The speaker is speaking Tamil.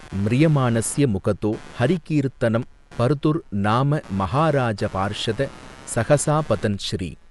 ம்ரியமாணஸ்ய முகதோ ஹரி கீர்த்தனம் பர்துர் நாம மஹாராஜ பார்ஷத ஸஹஸாபதன் ஸ்ரீ.